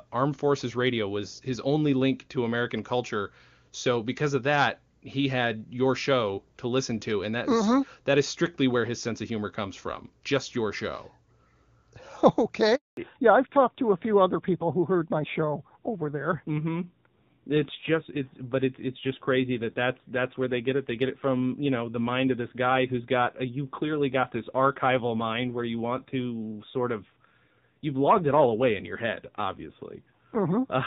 Armed Forces Radio was his only link to American culture. So because of that, he had your show to listen to, and that mm-hmm. is, that is strictly where his sense of humor comes from. Just your show. Okay. Yeah, I've talked to a few other people who heard my show over there. Mm-hmm it's just it's but it's it's just crazy that that's that's where they get it they get it from you know the mind of this guy who's got a, uh, you've clearly got this archival mind where you want to sort of you've logged it all away in your head obviously mm-hmm.